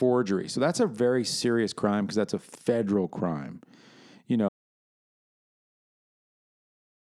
forgery. So that's a very serious crime because that's a federal crime. You know,